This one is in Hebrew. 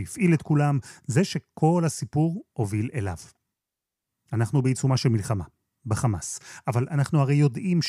שהפעיל את כולם, זה שכל הסיפור הוביל אליו. אנחנו בעיצומה של מלחמה, בחמאס. אבל אנחנו הרי יודעים